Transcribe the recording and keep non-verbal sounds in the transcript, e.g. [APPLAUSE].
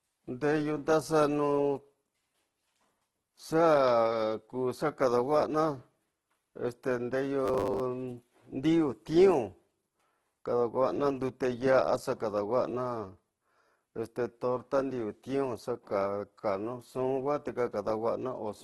ndeyu nda xa'anu xaa ku xa kada wasana, [HESITATION] ndegandi wii ti’u kada’wasana ndete yoa, xa kada’wasana torta ndi wii ti’u xa ka kanu nxu watika kada’wasana onxu